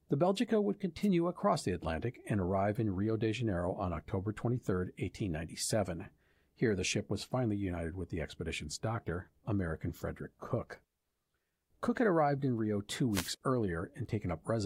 Belgica would continue across the Atlantic and arrive in Rio de Janeiro on October 23, 1897. Here, the ship was finally united with the expedition's doctor, American Frederick Cook. Cook had arrived in Rio two weeks earlier and taken up